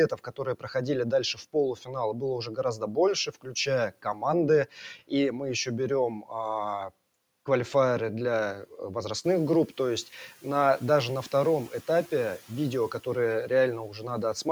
которые проходили дальше в полуфинал, было уже гораздо больше, включая команды. И мы еще берем а, квалифайеры для возрастных групп, то есть на, даже на втором этапе видео, которые реально уже надо